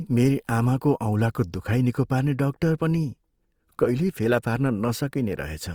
मेरी आमाको औँलाको दुखाइ निको पार्ने डाक्टर पनि कहिल्यै फेला पार्न नसकिने रहेछ।